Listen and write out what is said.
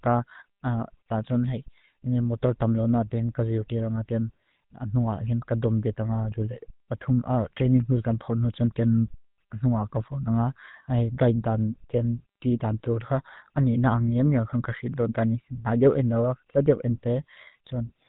Ta zun hei. Mbai motor tamlona den kaziuti runga gen. Nua gen kadombe na zule. Atum training will kan po zun gen. Nua ka po nga. Gaidan gen. Gidan to do tka. Ani na angi e meon kasi do dani. Na diyo en da. La diyo ente zun.